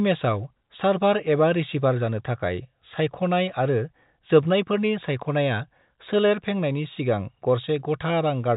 मेचाव सार्भार एबा रिसीभार जानो थाखाय सायख'नाय आरो जोबनायफोरनि सायख'नाया सोलेर फेंनायनि सिगां गरसे गथा रां